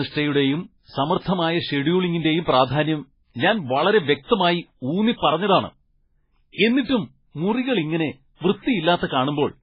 സമയനിഷ്ഠയുടെയും സമർത്ഥമായ ഷെഡ്യൂളിംഗിന്റെയും പ്രാധാന്യം ഞാൻ വളരെ വ്യക്തമായി ഊന്നിപ്പറഞ്ഞതാണ് , എന്നിട്ടും മുറികൾ ഇങ്ങനെ വൃത്തിയില്ലാത്ത കാണുമ്പോൾ